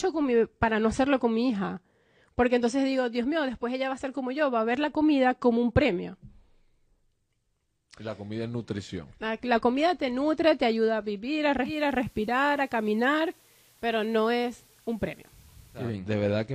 con mi, para no hacerlo con mi hija. Porque entonces digo, Dios mío, después ella va a ser como yo, va a ver la comida como un premio. La comida es nutrición. La, comida te nutre, te ayuda a vivir, a respirar, a caminar, pero no es un premio. Vanessa, de verdad que